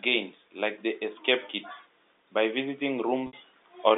gained, like the escape kit, by visiting rooms or